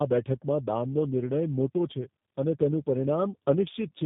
બેઠકમાં દાનનો નિર્ણય મોટો છે અને તેનું પરિણામ અનિશ્ચિત છે.